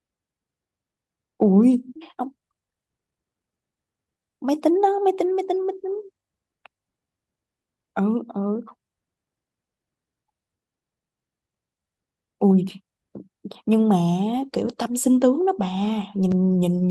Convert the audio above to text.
ui ông máy tính đó máy tính máy tính máy tính ừ ừ ui nhưng mà kiểu tâm sinh tướng đó bà nhìn nhìn